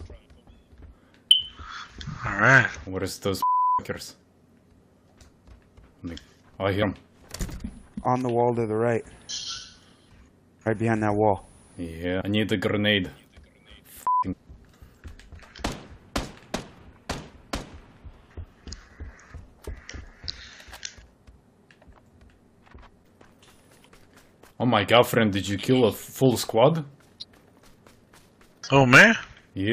Alright. Where is those fuckers? I hear them. On the wall to the right. Right behind that wall. Yeah. I need a grenade. Fucking Oh my god, friend, did you kill a full squad? Oh, man?